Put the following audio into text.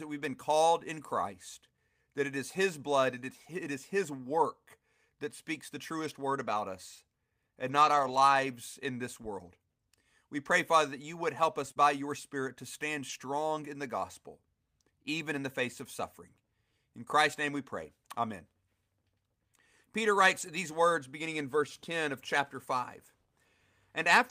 that we've been called in Christ, that it is His blood, it is His work that speaks the truest word about us, and not our lives in this world. We pray, Father, that you would help us by your Spirit to stand strong in the gospel, even in the face of suffering. In Christ's name we pray. Amen. Peter writes these words beginning in verse 10 of chapter 5. And after